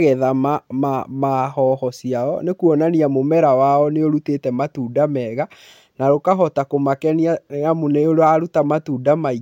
magetha ma hoho ciao nĩ kũonania mũmera wao nĩ ũrũtite matũnda mega na ũkahota kũmakenia nĩ amũ nĩ ũrarũta matũnda maingi